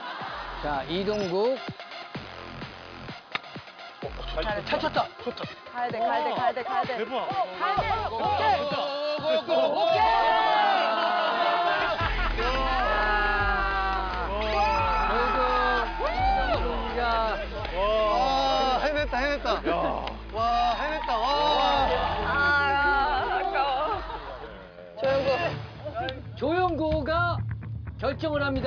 자 이동구. 어, 잘, 잘 쳤다. 쳤다. 가야 돼 가야 돼 가야 돼 가야 돼. 대박. 가야 돼. 오케이. 결정을 합니다.